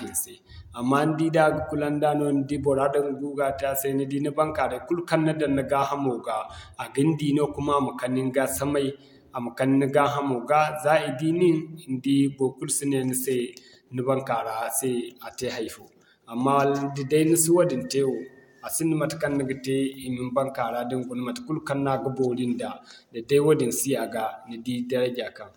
hinse. Amma ni di da ga kula nda no ni di bora din guga te a se ni di ni baŋkaaray kul kaŋ ni daŋ ni gaa hamo ga a ga ni di no kuma a ma kani niga samay a ma kani ni gaa hamo ga za i di nin ni di baikulu si ne ni se, ni baŋkaara se a te hay'fo. Amma da'day ni si woo din te wo a sinda matekaŋ ni ga te i ma ni baŋkaara din guna matekul kaŋ no a ga boori nda da'day woo din si a ga ni di daraja kaŋ.